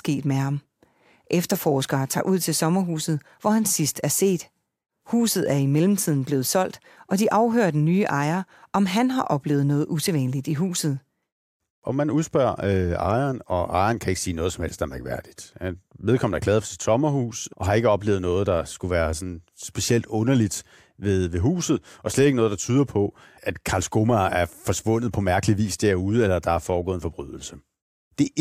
sket med ham. Efterforskere tager ud til sommerhuset, hvor han sidst er set. Huset er i mellemtiden blevet solgt, og de afhører den nye ejer, om han har oplevet noget usædvanligt i huset – og man udspørger øh, ejeren, og ejeren kan ikke sige noget som helst, der er mærkværdigt. Vedkommende er glad for sit sommerhus, og har ikke oplevet noget, der skulle være sådan specielt underligt ved, ved huset, og slet ikke noget, der tyder på, at Karl Skummer er forsvundet på mærkelig vis derude, eller der er foregået en forbrydelse. Det